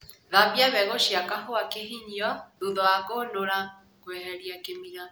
Thambia mbegũ cia kahũa kĩhinyio thutha wa kũnũra kweheria kĩmira